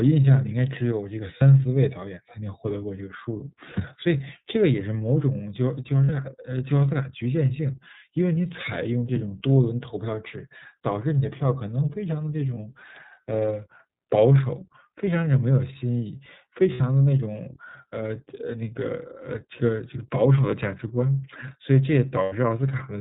印象里应该只有这个三四位导演才能获得过这个殊荣，所以这个也是某种就就奥斯卡呃就奥斯卡局限性，因为你采用这种多轮投票制，导致你的票可能非常的这种呃保守，非常的没有新意，非常的那种呃呃那个呃这个这个保守的价值观，所以这也导致奥斯卡的